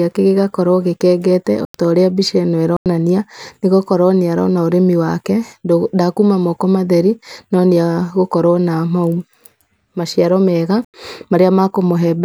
gĩake gĩgakorwo gĩkengete, otaũrĩa mbica ĩno ĩrinania, nĩgũkorwo ũrĩmi wake ndakuuma moko matheri, no nĩagũkorwo na maciaro mega, marĩa mekũmũhe